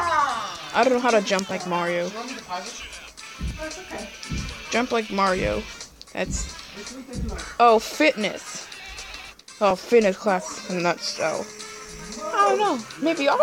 I don't know how to jump like Mario. Jump like Mario. That's. Oh, fitness. Oh, fitness class Not so. I don't know. Maybe all